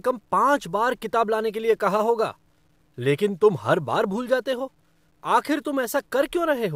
कम पाँच बार किताब लाने के लिए कहा होगा, लेकिन तुम हर बार भूल जाते हो, आखिर तुम ऐसा कर क्यों रहे